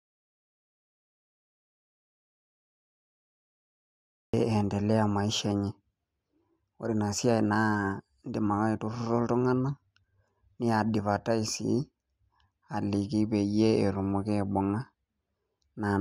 endelea esiai enye ore ena siai naa edim ake aitururu iltung'ana nii advertise sii aliki peyie etumoki aibung'a naa